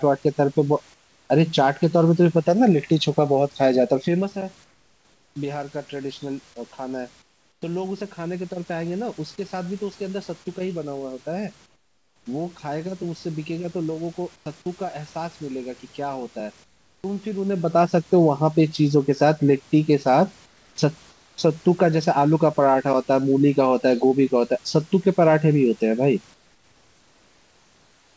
वाट के तौर पे बहु- अरे चाट के तौर पे तुम्हें पता है ना लिट्टी चोखा बहुत खाया जाता है फेमस है बिहार का ट्रेडिशनल खाना है तो लोग उसे खाने के तौर पे आएंगे ना उसके साथ भी तो उसके अंदर सत्तू का ही बना हुआ होता है वो खाएगा तो उससे बिकेगा तो लोगों को सत्तू का एहसास मिलेगा कि क्या होता है तुम फिर उन्हें बता सकते हो वहां पे चीजों के साथ लिट्टी के साथ सत, सत्तू का जैसे आलू का पराठा होता है मूली का होता है गोभी का होता है सत्तू के पराठे भी होते हैं भाई